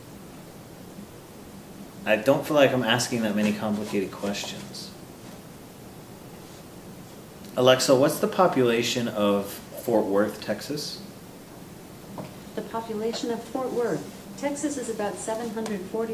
I don't feel like I'm asking that many complicated questions. Alexa, what's the population of Fort Worth, Texas? The population of Fort Worth, Texas is about 741,000.